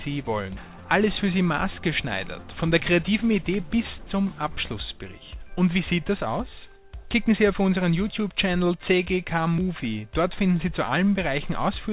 sie wollen alles für Sie maßgeschneidert, von der kreativen Idee bis zum Abschlussbericht. Und wie sieht das aus? Klicken Sie auf unseren YouTube-Channel CGK Movie. Dort finden Sie zu allen Bereichen ausführliche